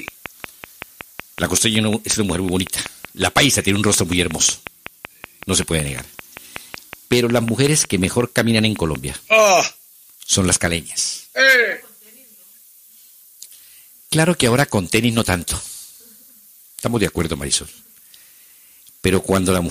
La costeña es una mujer muy bonita. La paisa tiene un rostro muy hermoso. No se puede negar. Pero las mujeres que mejor caminan en Colombia ah. son las caleñas. Eh. Claro que ahora con tenis no tanto. Estamos de acuerdo, Marisol. Pero cuando la